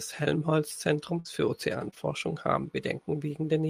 des Helmholtz-Zentrums für Ozeanforschung haben Bedenken wegen der